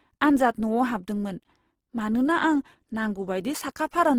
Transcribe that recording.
आनजाद न'आव हाबदोंमोन, मानोना आं नांगौ बायदि साखाफारा